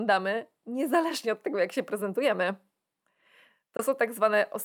wyglądamy, niezależnie od tego, jak się prezentujemy. To są tak zwane